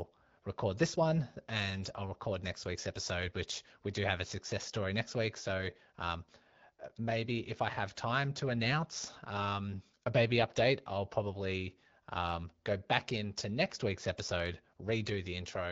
record this one and I'll record next week's episode, which we do have a success story next week. So, um, maybe if I have time to announce um, a baby update, I'll probably um, go back into next week's episode, redo the intro.